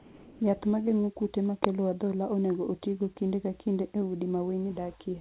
Yath ma geng'o kute makelo adhola onego otigo kinde ka kinde e udi ma winy dakie.